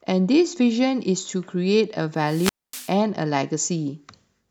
and this vision is to create a and a legacy